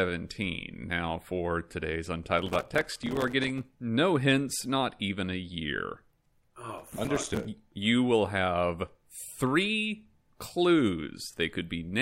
17. Now, for today's untitled.txt, you are getting no hints, not even a year. Oh, fuck. understood. You will have three clues. They could be